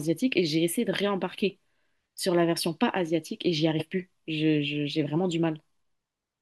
asiatique et j'ai essayé de réembarquer sur la version pas asiatique et j'y arrive plus. Je- je- j'ai vraiment du mal.